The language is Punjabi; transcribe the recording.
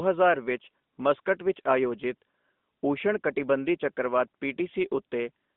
ਹਜ਼ਾਰ ਵਿੱਚ ਮਸਕਟ ਵਿੱਚ ਆਯੋਜਿਤ ਊਸ਼ਣ ਕਟੀਬੰਧੀ ਚੱਕਰਵਾਤ ਪੀਟੀਸੀ ਉੱਤੇ